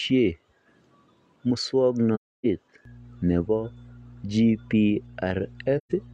muswoknotet nebo GPS